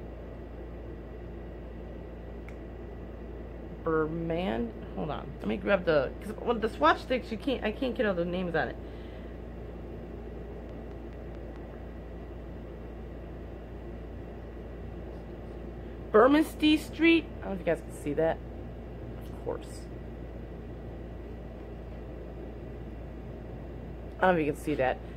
Berman. Hold on. Let me grab the cause well, the swatch sticks. You can't. I can't get all the names on it. Bermondsey Street. I don't know if you guys can see that. Of course. I don't know if you can see that